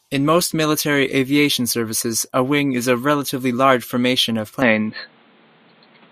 In most military aviation services, a wing is a relatively large formation of planes.